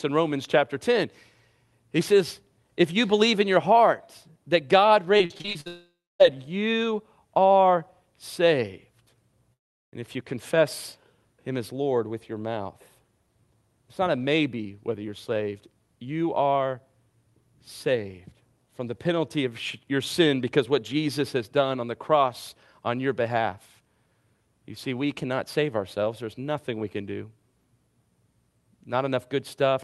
in Romans chapter 10. He says, If you believe in your heart that God raised Jesus dead, you are saved. And if you confess him as Lord with your mouth, it's not a maybe whether you're saved. You are saved from the penalty of sh- your sin because what Jesus has done on the cross on your behalf. You see, we cannot save ourselves. There's nothing we can do. Not enough good stuff,